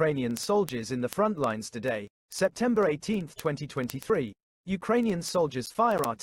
Ukrainian soldiers in the front lines today, September 18, 2023. Ukrainian soldiers fire